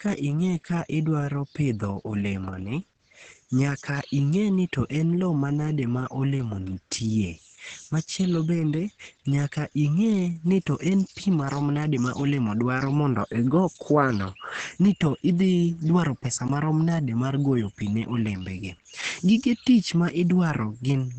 ing'e ka idwaro pidho olemo ni, nyaka ing'e ni to en lo manade ma olemo ni tiye. Machielo bende, nyaka ing'e ni to en pi marom nade ma olemo dwaro mondo igo kwano ni to idhi dwaro pesa marom nade mar goyo pi ne olembe gi, Gike tich midwaro